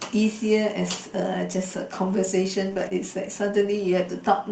easier as a just a conversation but it's like suddenly you have to talk